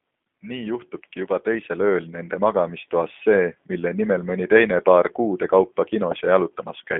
Nii juhtubki juba teisel ööl nende magamistoas see, mille nimel mõni teine paar kuude kaupa kinos ja jalutamas